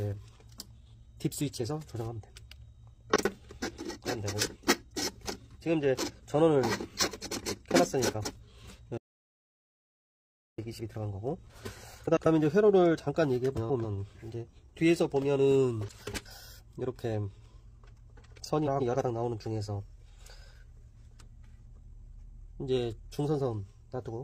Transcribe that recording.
이제 딥 스위치에서 조정하면 됩니다 되고 지금 이제 전원을 켜놨으니까 예, 220이 들어간 거고 그 다음에 이제 회로를 잠깐 얘기해 보면 이제 뒤에서 보면은 이렇게 선이 여러 가닥 나오는 중에서 이제 중선선 놔두고